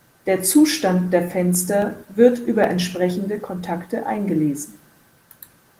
Der Zustand der Fenster wird über entsprechende Kontakte eingelesen.